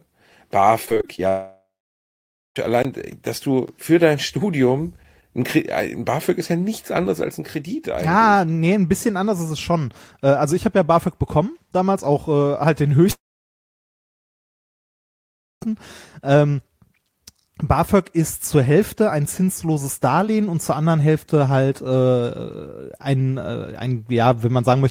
BAföG, ja. allein, dass du für dein Studium, ein, ein, BAföG ist ja nichts anderes als ein Kredit eigentlich. Ja, nee, ein bisschen anders ist es schon. Äh, also ich habe ja BAföG bekommen, damals auch äh, halt den hatten. Ähm, BAföG ist zur Hälfte ein zinsloses Darlehen und zur anderen Hälfte halt äh, ein, äh, ein, ja, wenn man sagen möchte,